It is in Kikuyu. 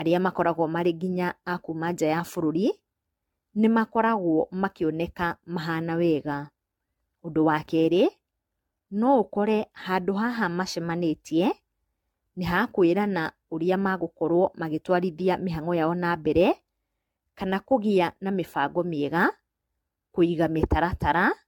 arĩa makoragwo marĩ nginya akuma nja wa bũrũri, nĩmakoragwo makĩoneka mahana wega. Ũndũ wa kerĩ, no ũkore handũ haha macemanĩtie nĩhakwĩrana ũrĩa magũkorwo magĩtwarithia mĩhang'o yao na mbere, kana kũgĩa na mĩbango mĩega, kũiga mĩtaratara,